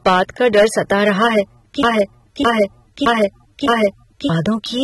बात का डर सता रहा है कि उत्पादों की